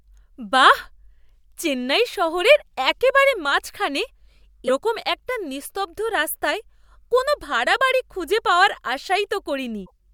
বাহ্! চেন্নাই শহরের একেবারে মাঝখানে এরকম একটা নিস্তব্ধ রাস্তায় কোনও ভাড়া বাড়ি খুঁজে পাওয়ার আশাই তো করিনি!